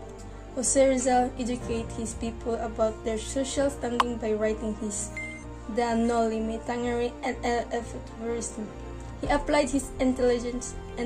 Jose Rizal educated his people about their social standing by writing his The Anoli, Me Tangere, and El Filibusterismo. He applied his intelligence and